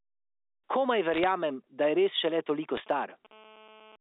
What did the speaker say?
Komaj verjamem, da je res šele toliko star.